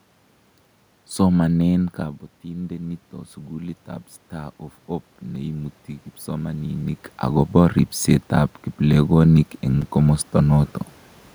somanen kabotinde nito sukulitab star of Hope ne imuti kipsomaninik akbo ribsetab kiplekonik eng' komosto noto